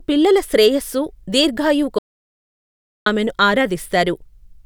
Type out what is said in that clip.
పిల్లల శ్రేయస్సు, దీర్ఘాయువు ఆమెను ఆరాధిస్తారు.